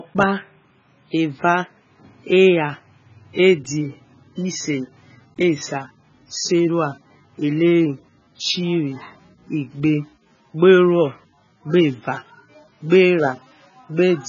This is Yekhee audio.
Okpa, eva, era, edge, ise, esa, serua, ere, ohiri, igbe, gberua, gbe eva, gbe edge,